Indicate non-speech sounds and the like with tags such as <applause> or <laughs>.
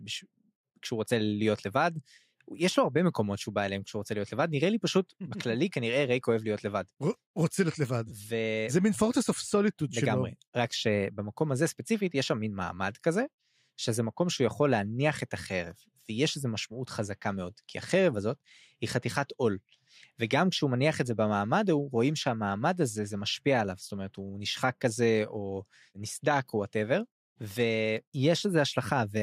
כשהוא רוצה להיות לבד. יש לו הרבה מקומות שהוא בא אליהם כשהוא רוצה להיות לבד נראה לי פשוט <laughs> בכללי כנראה ריק אוהב להיות לבד. רוצה להיות לבד. ו... זה מין פורטס אוף סוליטוד שלו. לגמרי. רק שבמקום הזה ספציפית יש שם מין מעמד כזה שזה מקום שהוא יכול להניח את החרב, ויש לזה משמעות חזקה מאוד, כי החרב הזאת היא חתיכת עול. וגם כשהוא מניח את זה במעמד הוא רואים שהמעמד הזה, זה משפיע עליו, זאת אומרת, הוא נשחק כזה, או נסדק, או וואטאבר, ויש לזה השלכה, ואני